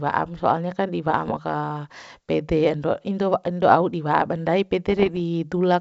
wa'am soalnya kan di wa'am aka pede indo au di wa'ap ma ndai pede re di dula